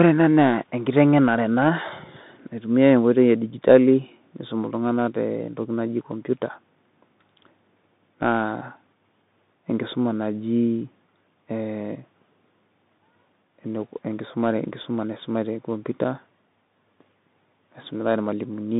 ore ena naa enkiteng'enare naitumiyai enkoitoi edigitali nisumi iltung'anak te computer, enkisuma naisumai te computer nasumitai ilmalimuni